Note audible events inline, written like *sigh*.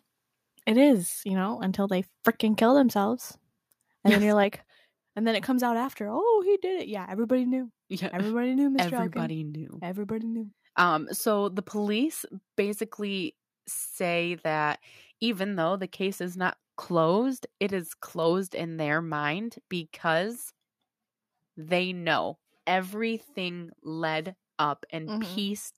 It is, you know, until they freaking kill themselves. And yes. then you're like, and then it comes out after, oh, he did it. Yeah, everybody knew. Yeah. *laughs* Everybody knew, Mr. Everybody Alkin. knew. Everybody knew. Um, so the police basically say that even though the case is not closed, it is closed in their mind because they know everything led up and mm-hmm. pieced